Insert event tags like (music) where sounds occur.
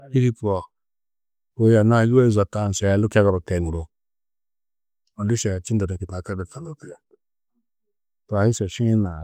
kîdi koo, kôi anna-ã yôi zotã šeelu keguru te nuro, (unintelligible) šelčindu gunna. (unintelligible) Tani so šiĩ naari.